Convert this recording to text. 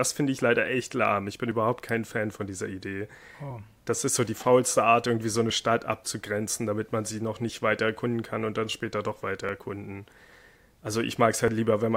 das finde ich leider echt lahm. Ich bin überhaupt kein Fan von dieser Idee. Oh. Das ist so die faulste Art, irgendwie so eine Stadt abzugrenzen, damit man sie noch nicht weiter erkunden kann und dann später doch weiter erkunden. Also ich mag es halt lieber, wenn